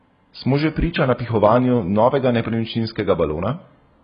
Smo že priča napihovanju novega nepremičninskega balona?